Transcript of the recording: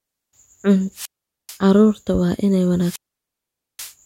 Cunto carruurtu waa inay